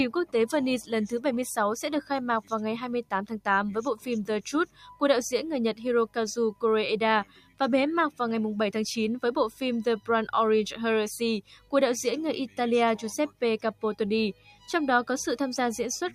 phim quốc tế Venice lần thứ 76 sẽ được khai mạc vào ngày 28 tháng 8 với bộ phim The Truth của đạo diễn người Nhật Hirokazu Koreeda và bế mạc vào ngày 7 tháng 9 với bộ phim The Brand Orange Heresy của đạo diễn người Italia Giuseppe Capotondi, trong đó có sự tham gia diễn xuất